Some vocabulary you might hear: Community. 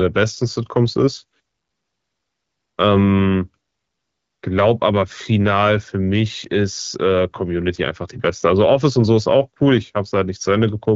der besten Sitcoms ist. Ähm, Glaub aber final für mich ist äh, Community einfach die beste. Also Office und so ist auch cool. Ich habe es halt nicht zu Ende geguckt.